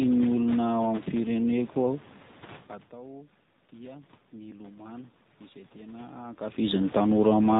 tian'olona ao fireneko ao atao dia ny lomano izay tena ankafizan'ny tanora maro